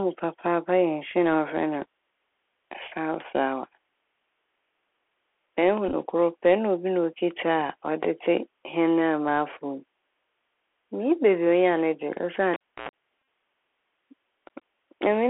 papaapa yɛ nhyiren a wɔfrɛ no "sunflower". Mehu no kor pɛ na obi na okitsa a ɔde tse hɛn a mafow mu. Minnyim beebia onya n' dze osiandɛ emi dze